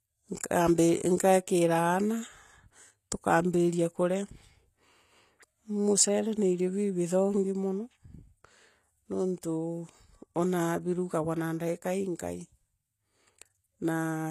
nkaikira aana, tukambiria na ndaika kurea. Mucere ni irio bibithongi mono nontonja birugagwa na ndaika iinkai na